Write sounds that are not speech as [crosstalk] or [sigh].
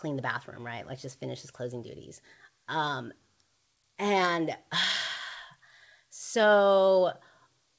clean the bathroom right like just finish his closing duties um and [sighs] so